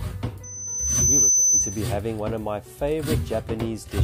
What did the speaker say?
we were going to be having one of my favorite Japanese